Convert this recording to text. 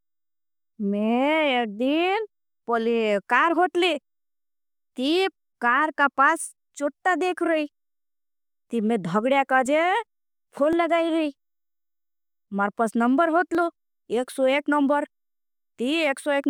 मैं एक दिन पोले कार होतली ती कार का पास चुट्टा देख। रही ती मैं धगड़या काजे फोन लगाई रही मारे पास नंबर। होतली नंबर ती